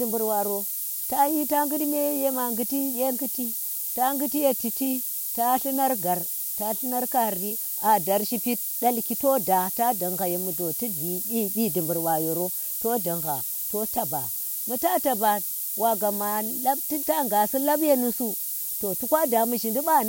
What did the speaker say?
ndumbur waro taji chiti ta ghu ma ghar ta lluar kaari a dar shipid dalalki to da ta dungha ye mulho tu lhi bi dubur ba yoro, to dunga to taba mu ta taba wa gama lab ta gama lab ye nusu to toka da muzhindi ba